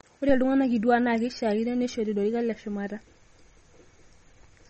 Ore iltung'ana kituak naa keishakino neishori lorikan le shumata